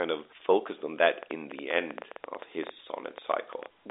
kind of focused on that in the end of his sonnet cycle.